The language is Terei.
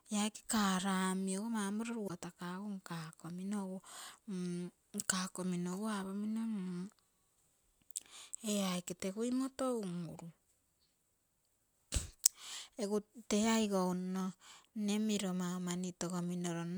ee aike kara omi ogo mau moriro rugorugotakugu nko komino egu nkoikomino egu apomino ee aike tegu imoto un-ugu egu tee aigou nno mne miro mau mani togominoro